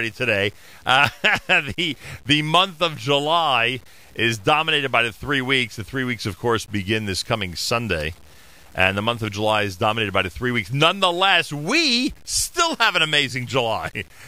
today, uh, the the month of July is dominated by the three weeks. The three weeks, of course, begin this coming Sunday, and the month of July is dominated by the three weeks. Nonetheless, we still have an amazing July